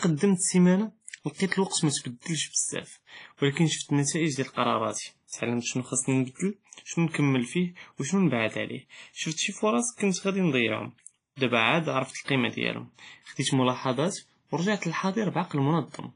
תקדמ סמאנה לגית אלקות מידלש בזאף, ולקין תעלמת נתאיג'את דיאל קרארתי, תעלמת שנו חסני נבדל שנו נקמל פיה שנו נבעד עליו, שפת שי פראס קנת גאדי נדיעום, דבא עד ערפת אלקימה דיאלום, חדית מולהזאת ורג'עת ללח'אדר בעקל מונד'ם,